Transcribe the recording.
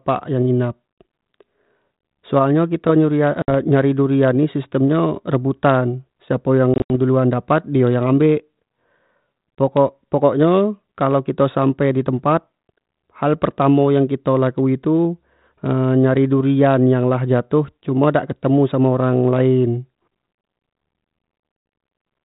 bapak yang nginap, soal nyo kito nyari durian ini system nyo rebutan, siapo yang duluan dapat dio yang ngambek pokok- pokok nyo kalau kito sampe di tempat hal pertamo yang kito lakui itu nyari durian yang lah jatuh cuma dak ketemu samo orang lain